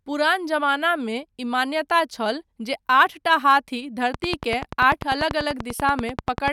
पुरान जमानामे ई मान्यता छल जे आठटा हाथी धरतीकेँ आठ अलग अलग दिशामे पकड़ने